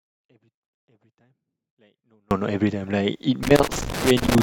no not everytime like it melts when you